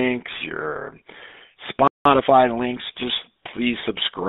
links, your Spotify links, just Please subscribe.